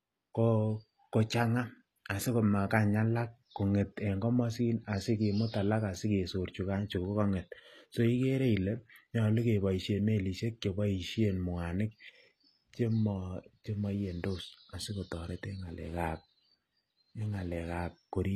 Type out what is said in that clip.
kochanga asigobiit komagaany alak kongeet en komosiin asigimuut alak asigesoor chugogongeet, so igere ile nyolu keboishen melisheek cheboishen mwaanik chemoyendoos asigotoreet en ngaleek ab koriib